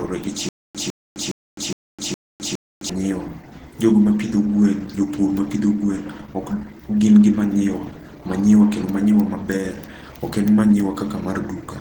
e chiro manyiwa. Jogo mapidho gwen, jopur mapidho gwen, gin gi manyiwa, manyiwa kendo manyiwa maber. Ok en manyiwa kaka mar duka.